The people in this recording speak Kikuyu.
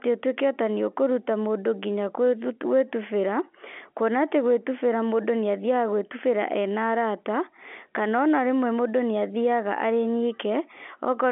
ũtuĩke nginya nĩ ũkũruta mũndũ gwĩtubĩra kuona atĩ mũndũ nĩ athiaga gwĩtubĩra ena arata kana ona mũndũ nĩathiaga e wike akorwo